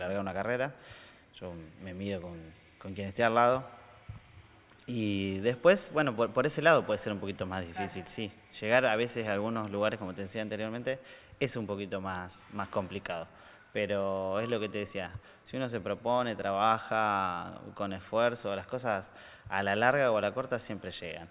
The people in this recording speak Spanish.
largar una carrera. Yo me mido con, quien esté al lado. Y después, bueno, por, ese lado puede ser un poquito más difícil, sí. Llegar a veces a algunos lugares, como te decía anteriormente, es un poquito más, más complicado pero es lo que te decía, si uno se propone, trabaja con esfuerzo, las cosas a la larga o a la corta siempre llegan.